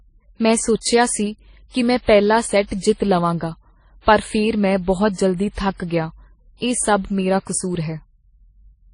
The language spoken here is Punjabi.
ਮੈਂ ਸੋਚਿਆ ਸੀ ਕੀ ਮੈਂ ਪਹਿਲਾ ਸੈੱਟ ਜਿੱਤ ਲਵਾਂਗਾ, ਪਰ ਫਿਰ ਮੈਂ ਬਹੁਤ ਜਲਦੀ ਥੱਕ ਗਿਆ। ਇਹ ਸਭ ਮੇਰਾ ਕਸੂਰ ਹੈ।